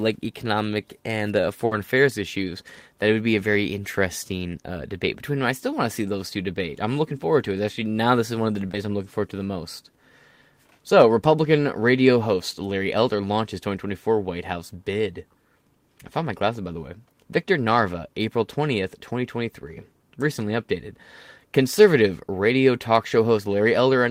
like economic and uh, foreign affairs issues that it would be a very interesting uh, debate between them. I still want to see those two debate. I'm looking forward to it. Actually, now this is one of the debates I'm looking forward to the most. So, Republican radio host Larry Elder launches 2024 White House bid. I found my glasses, by the way. Victor Nava, April 20th, 2023. Recently updated. Conservative radio talk show host Larry Elder